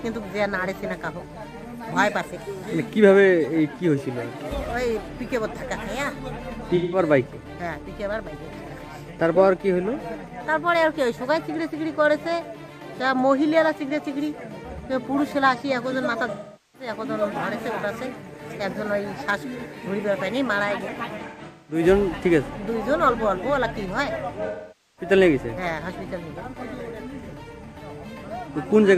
কিন্তু যে নাড়েছে না কাহো ভয় পাচ্ছে মানে কিভাবে এই কি হয়েছিল ওই পিকে বোধ থাকা হ্যাঁ পিকে বাইক হ্যাঁ পিকে বাইক বাইকে তারপর কি হলো তারপরে আর কি ওই সুগায় চিগড়ে চিগড়ি করেছে তা মহিলারা চিগড়ে চিকড়ি পুরুষেরা আসি একজন মাথার একজন ঘরেছে ওঠাছে একজন ওই শ্বাস ঘুরি পায়নি মারাই দুইজন ঠিক আছে দুইজন অল্প অল্প ওলা কি হয় নিয়ে গেছে হ্যাঁ হসপিটাল নিয়ে কোন জায়গায়